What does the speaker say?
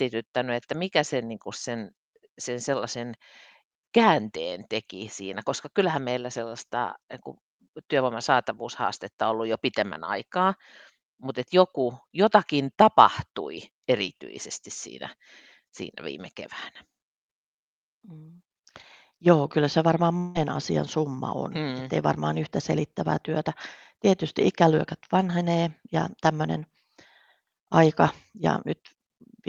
mietityttänyt, että mikä sen, niin kuin sen, sen sellaisen käänteen teki siinä, koska kyllähän meillä sellaista niin kuin työvoiman saatavuushaastetta ollut jo pitemmän aikaa, mutta että joku, jotakin tapahtui erityisesti siinä, siinä viime keväänä. Mm. Joo, kyllä se varmaan monen asian summa on, mm. ei varmaan yhtä selittävää työtä. Tietysti ikälyökät vanhenee ja tämmöinen aika, ja nyt